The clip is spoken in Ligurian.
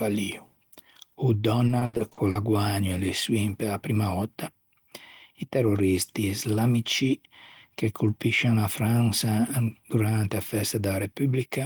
fallio, o Donald ch'ô l'à guägno e eleçioin pe-a primma vòtta, i terroristi islamici che colpiscian a Fransa durante a festa da repubrica,